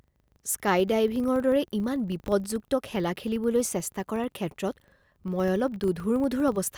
স্কাইডাইভিঙৰ দৰে ইমান বিপদযুক্ত খেলা খেলিবলৈ চেষ্টা কৰাৰ ক্ষেত্ৰত মই অলপ দোধোৰ মোধোৰ অৱস্থাত